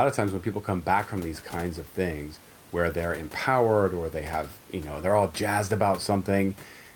of times when people come back from these kinds of things where they're empowered or they have, you know, they're all jazzed about something,